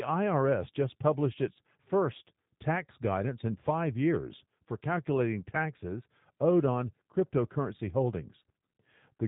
IRS just published its first tax guidance in five years for calculating taxes owed on cryptocurrency holdings. The